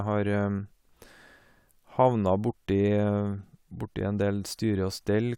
har havna borti borti en del styre og stell